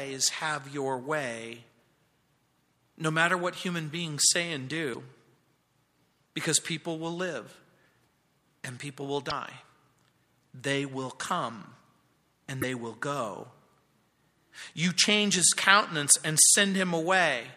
have your way, no matter what human beings say and do, because people will live and people will die. They will come and they will go. You change his countenance and send him away.